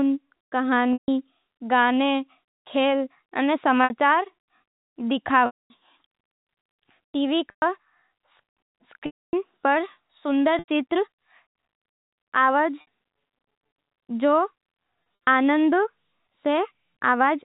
कहानी, गाने, खेल अने समाचार दिखावज। टीवी स्क्रीन पर सुंदर चित्र आवे है अने अंदर सै आवाज